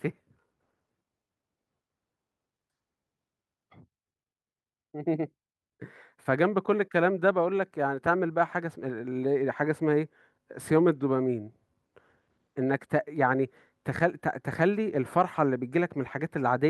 فجنب كل الكلام ده بقول لك يعني تعمل بقى حاجه اسم... ال- ال- حاجه اسمها ايه صيام الدوبامين انك ت... يعني تخل... ت... تخلي الفرحه اللي بتجيلك من الحاجات العاديه